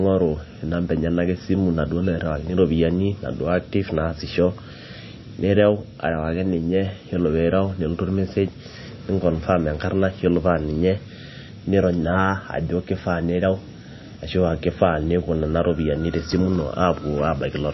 ning'oru inamba enyenak esimu naduo nairriwakini iropiyiani naduo active naasisho nirew arewaki ninye yiolo piirew nelotu or message ninkonfam enkarna yiolo paa ninye nirony naa ajo kifaa nirew ashua kifaa nepuo nena ropiyiani tesimu ino aapuo abaiki ilo